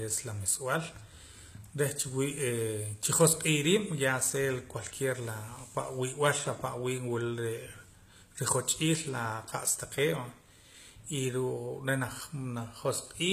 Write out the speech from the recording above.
es la meesb'al reh chiwii' eeh chijosq'ii riib' ya sea cualquiera la pa'wi'b'al pa'wii' wila la re'ee rijch'iil la qa'sa taqee' va y ruu' reh renajosq'ii